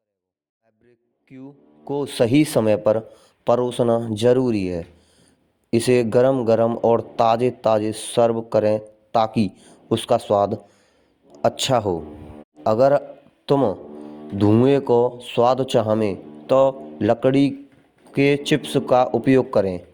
करेगा। फैब्रिकु को सही समय पर प्रोसन जरूरी है। इसी गरम गरम और ताजी-ताजी सर्व करें ताकि उसका स्वाद अच्छा हो। अगर तुम दोनों को स्वाद चाहने तो लकड़ी के चिप्स का उपयोग करें।